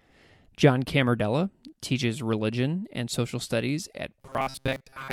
John Camardella teaches religion and social studies at Prospect High